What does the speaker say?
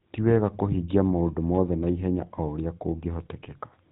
Ti wega kũhingia maũndũ mothe na ihenya o ũrĩa kũngĩhoteka.